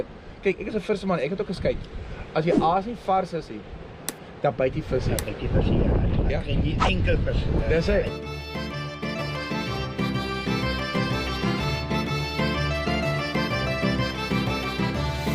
kijk ik ek is verse man, ik heb ook Als je aas niet vars is dan bijt die vis. Dan byt die vis hier. Ja, en die enkel vis. Dis hy.